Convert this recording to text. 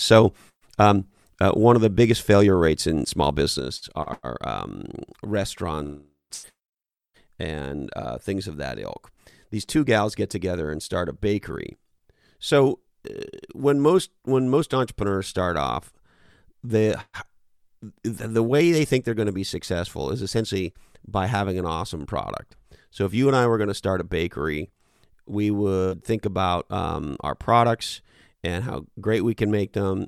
So, um, uh, one of the biggest failure rates in small business are um, restaurant and uh, things of that ilk. These two gals get together and start a bakery. So uh, when most when most entrepreneurs start off, the the way they think they're going to be successful is essentially by having an awesome product. So if you and I were going to start a bakery, we would think about um, our products and how great we can make them.